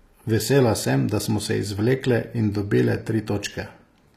Vesela sem, da smo se izvlekle in dobile tri točke.